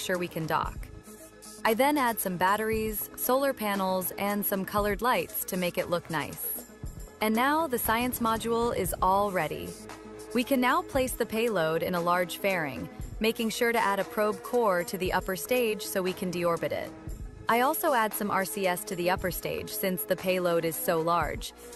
sure we can dock. I then add some batteries, solar panels, and some colored lights to make it look nice. And now the science module is all ready. We can now place the payload in a large fairing, making sure to add a probe core to the upper stage so we can deorbit it. I also add some RCS to the upper stage since the payload is so large,